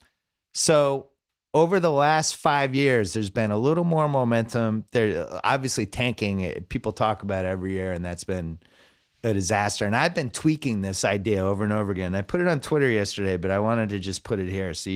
So over the last five years, there's been a little more momentum. They're obviously tanking. Eh, people talk about every year, and that's been a disaster. And I've been tweaking this idea over and over again. I put it on Twitter yesterday, but I wanted to just put it here so